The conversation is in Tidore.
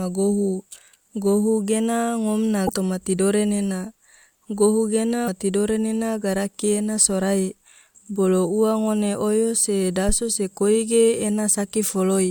gohu, gohu gena ngom na toma tidore nena, gohu gena tidore nena garaki ena sorai. Bolo ua ngone oyo se daso se koi ge ena saki foloi.